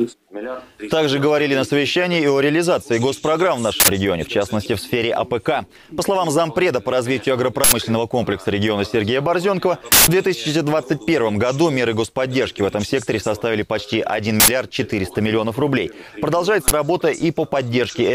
Также говорили на совещании и о реализации госпрограмм в нашем регионе, в частности в сфере АПК. По словам зампреда по развитию агропромышленного комплекса региона Сергея Борзенкова, в 2021 году меры господдержки в этом секторе составили почти 1 миллиард 400 миллионов рублей. Продолжается работа и по поддержке